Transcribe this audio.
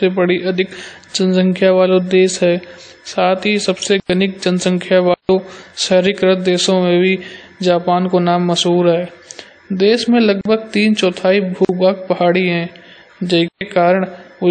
बड़ी अधिक जनसंख्या वाला देश है। साथ ही सबसे गणित जनसंख्या वालों शहरीकृत देशों में भी जापान को नाम मशहूर है। देश में लगभग तीन चौथाई भूभाग पहाड़े हैं। जै कारण